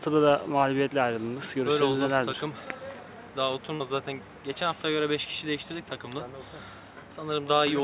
haftada da mağlubiyetle ayrıldınız. Görüşürüz Böyle oldu nelerdir? takım. Daha oturmadı zaten. Geçen hafta göre 5 kişi değiştirdik takımda. Sanırım daha iyi